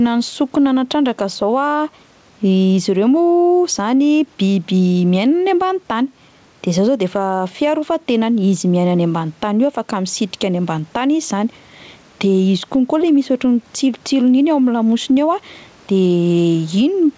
sokina na trandraka izao a, i- izy ireo moa zany biby miaina any ambany tany, de zay zao de efa fiarovan-tenany, izy miaina any ambany tany io afaka misitrika any ambany tany izy 'zany, de izy konko le misy ohatry ny tsilotsilony iny ao amin'ny lamosiny ao a, de iny